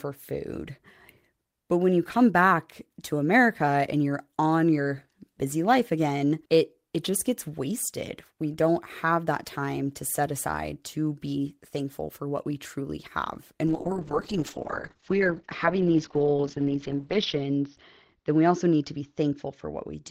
for food. But when you come back to America and you're on your busy life again, it it just gets wasted. We don't have that time to set aside to be thankful for what we truly have and what we're working for. If we are having these goals and these ambitions, then we also need to be thankful for what we do